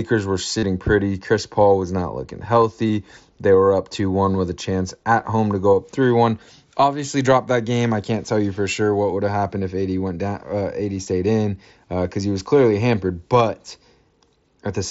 Lakers were sitting pretty. Chris Paul was not looking healthy. They were up 2-1 with a chance at home to go up 3-1 obviously dropped that game. I can't tell you for sure what would have happened if AD went down, uh, AD stayed in, because uh, he was clearly hampered. But at the